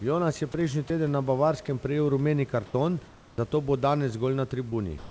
Jonas je prejšnji teden na Bavarskem prejel rumeni karton, zato bo danes zgolj na tribuni.